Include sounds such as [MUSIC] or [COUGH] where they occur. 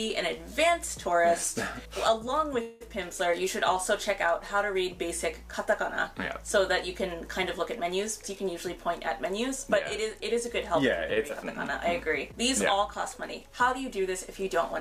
be an advanced tourist, [LAUGHS] along with Pimsleur, you should also check out how to read basic katakana yeah. so that you can kind of look at menus. You can usually point at menus, but yeah. it is it is a good help. Yeah, it's definitely. Katakana. I agree. These yeah. all cost money. How do you do this if you don't want